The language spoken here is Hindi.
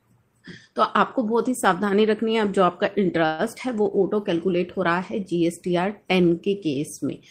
तो आपको बहुत ही सावधानी रखनी है अब जो आपका इंटरेस्ट है वो ऑटो कैलकुलेट हो रहा है G S T R ten के केस में